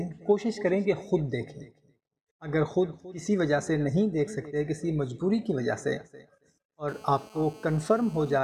कोशिश करें कि खुद देखें अगर खुद किसी वजह से नहीं देख सकते किसी मजबूरी की वजह से और आपको कन्फर्म हो जाए